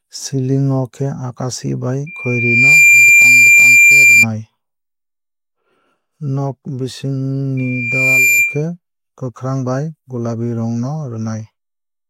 Ceiling o khe akashi bai khoiri no bwtang bwtang khe rwnai. Nog bising ni dewal o khe kwkhrang bai gulabi rong no rwnai.